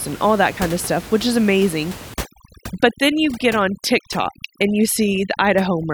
and all that kind of stuff which is amazing but then you get on tiktok and you see the idaho